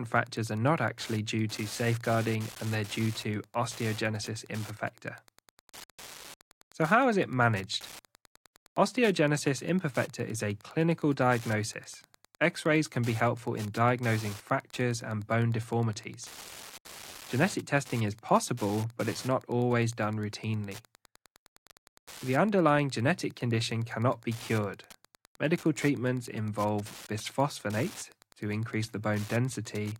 fractures are not actually due to safeguarding and they're due to osteogenesis imperfecta. So, how is it managed? Osteogenesis imperfecta is a clinical diagnosis. X rays can be helpful in diagnosing fractures and bone deformities. Genetic testing is possible, but it's not always done routinely. The underlying genetic condition cannot be cured. Medical treatments involve bisphosphonates, to increase the bone density,